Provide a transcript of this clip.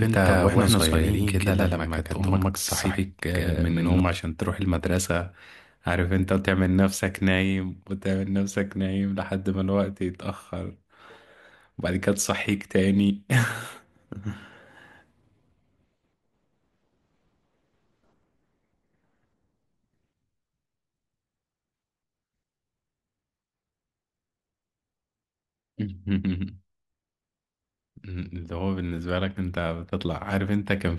انت واحنا صغيرين كده لما كانت امك تصحيك آه، من النوم عشان تروح المدرسة عارف انت وتعمل نفسك نايم وتعمل نفسك نايم لحد ما الوقت يتأخر وبعد كده تصحيك تاني اللي هو بالنسبة لك انت بتطلع عارف انت كان